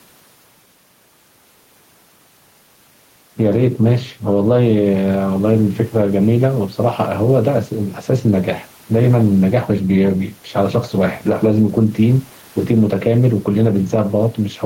يا ريت ماشي والله والله الفكرة جميلة وبصراحة هو ده أس- أساس النجاح دايما النجاح مش بي- مش على شخص واحد لا لازم يكون تيم وتيم متكامل وكلنا بنساعد بعض مش